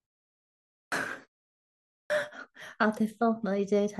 아, 됐어. 나 이제